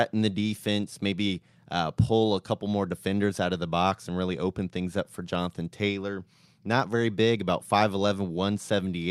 the defense, maybe uh, pull a couple more defenders out of the box and really open things up for Jonathan Taylor not very big, about 5'11, 178.